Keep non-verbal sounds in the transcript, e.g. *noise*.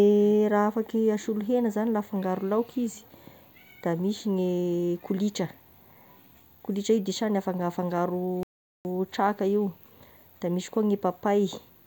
Ny raha afaky asolo hena zany la afangaro laoky izy, da misy gny kolitra, kolitra io disagny afanga- afangaro *hesitation* traka io, da misy koa ny papay.